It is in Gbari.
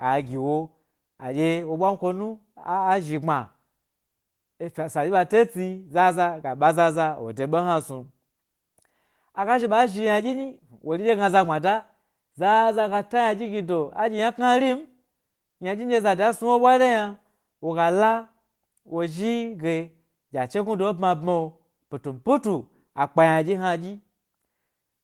agiwo aɗye wo ɓwan konu aa zhi gbma, esa zhi ba de tsi zaza, ga ɓa zaza wo de be hna snu. Aga zhi ɓa zhi ynaɗyi nyi wori dye hna gna za gbmada, zaza ga ta yna ɗyi gido, a ɗyi yna kna rim yna dyi nɗye zade a snu ewo ɓwari'o yna woga la wo zhi ge dye a chegnu do e bmabmi'o pitum pitu akpa ynadyi hna dyis.